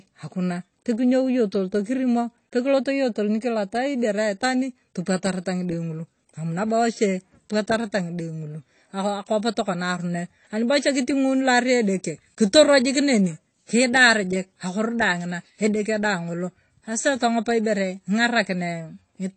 hakuna pe kilot iyong tonyou kirimoo pekioto tani kitataa iboree aitwaani topwatarata ng'idae nguluu emam nabo wachee epwatarata ng'idae nguluu akwaap tokara aloner anibocha kitung'uu lo arai edeke kitor jik nenii kidaar jik akooro dae ng'inaa edeke daa ng'oloo asaa tong'op iboree